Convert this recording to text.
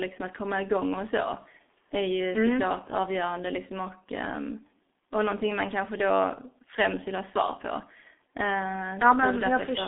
liksom att komma igång och så är ju mm. såklart avgörande liksom och, eh, och någonting man kanske då främst vill ha svar på. Eh, ja, men jag, jag